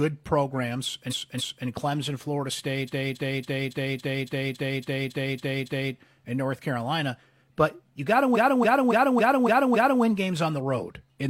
good programs in Clemson, Florida State, and North Carolina. But you got to win games on the road in